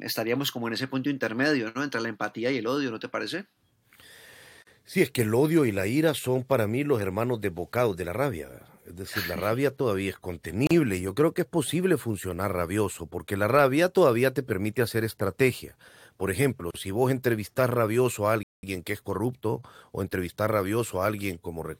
estaríamos como en ese punto intermedio, ¿no? Entre la empatía y el odio, ¿no te parece? Sí, es que el odio y la ira son para mí los hermanos desbocados de la rabia. Es decir, la rabia todavía es contenible. y Yo creo que es posible funcionar rabioso, porque la rabia todavía te permite hacer estrategia. Por ejemplo, si vos entrevistás rabioso a alguien que es corrupto o entrevistás rabioso a alguien, como